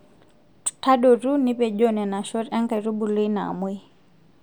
Tadotu nipejoo Nena shot enkaitubului naamuoi.